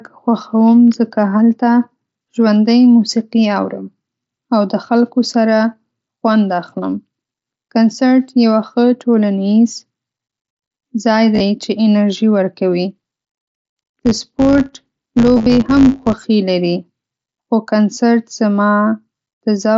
خوښوم ځکه هلته ژوندۍ موسیقي اورم او د خلکو سره خوند اخلم. کنسرت یو ښه ټولنیز ځای دی چې انرژي ورکوي. د سپورټ لوبې هم خوښي لري، خو کنسرت زما د ذوق